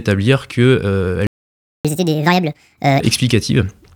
établir qu'elles elles étaient des variables explicatives